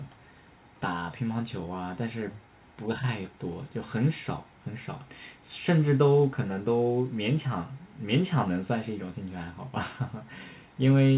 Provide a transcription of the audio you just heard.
打乒乓球啊，但是不太多，就很少很少，甚至都可能都勉强勉强能算是一种兴趣爱好吧，因为